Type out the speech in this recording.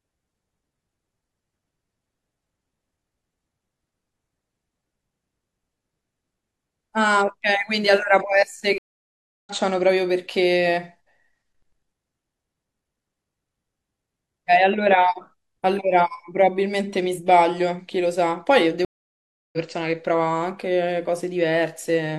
Ah, ok, quindi allora può essere piacciono proprio perché... Ok, allora, allora probabilmente mi sbaglio, chi lo sa. Poi io devo una persona che prova anche cose diverse.